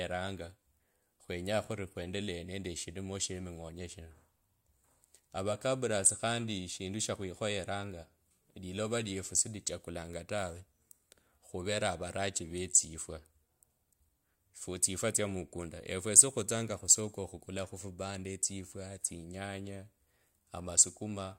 khwenyanga khuri khwendeleye nende shilimo she minyonye shino. Avakabarasi khandi shindu shi khwikhoyeranga lilova lwefu shilichakulanga tawe. Khuvere avarachi vye tsifwa fu tsifwa tsya mukunda efwe shitshutsitsanga khusoko, okhukula khifubanda etsifwa tsinyanya amasukuma